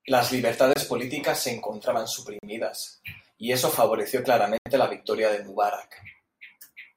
Las libertades políticas se encontraban suprimidas y eso favoreció claramente la victoria de Mubarak.